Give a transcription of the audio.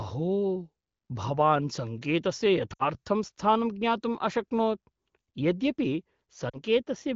अहो! भवान् सङ्केतस्य यथार्थं स्थानं ज्ञातुम् अशक्नोत्, यद्यपि सङ्केतस्य